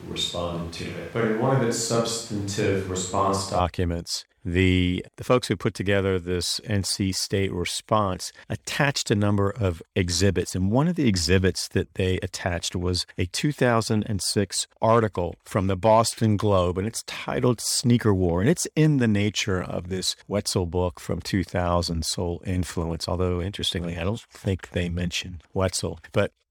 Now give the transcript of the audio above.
responded to it. But in one of its substantive response documents, the, the folks who put together this NC State response attached a number of exhibits. And one of the exhibits that they attached was a 2006 article from the Boston Globe, and it's titled Sneaker War. And it's in the nature of this Wetzel book from 2000 thousand sole influence. Although, interestingly, I don't think they mention Wetzel. But